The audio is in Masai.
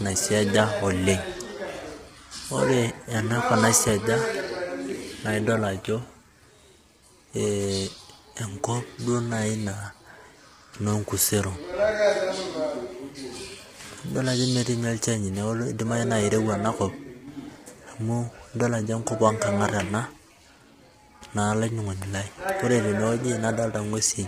naisiasha oleng ore enakop naisiasha naa enkop naaji enkusero edol ninye Ajo metii ninye olchani neeku edimayu naa kirowua enakop ore naa tenewueji nadolita ng'uesi